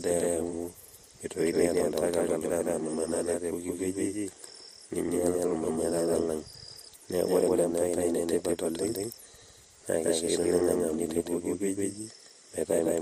kesidai amu meitokini aata oltaka logira amanimanaa te poki wueji ninyial olmanyara lang'.neku ore ena bae naa enetipat oleng naa keishaakino nengamuni tepooki wueji, metaa